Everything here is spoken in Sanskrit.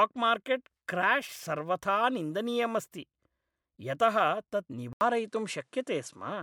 मार्केट् क्र्याश् सर्वथा निन्दनीयम् अस्ति, यतः तत् निवारयितुं शक्यते स्म।